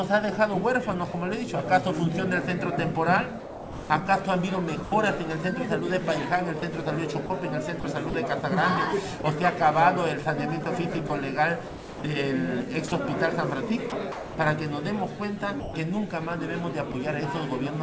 nos ha dejado huérfanos, como le he dicho. ¿Acaso funciona el centro temporal? ¿Acaso han habido mejoras en el Centro de Salud de Paiján, en el Centro de Salud de Chocope, en el Centro de Salud de Casagrande? ¿O se ha acabado el saneamiento físico legal del ex Hospital San Francisco? para que nos demos cuenta que nunca más debemos de apoyar a estos gobiernos